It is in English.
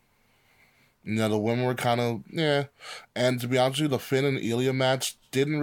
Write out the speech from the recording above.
You know, the women were kind of, yeah. And to be honest with you, the Finn and Ilya match didn't